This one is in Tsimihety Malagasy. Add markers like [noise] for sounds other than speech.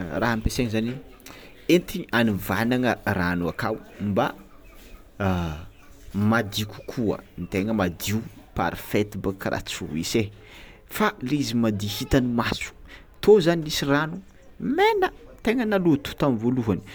raha ampiasainy zany anty hanivana rano akao mba [hesitation] madio kokoa ny tegna madio parfaite bôka raha tsy hoisy e fa le izy madio hitan'ny maso tô zany nisy rano mena tegna naloto tamin'ny voalohany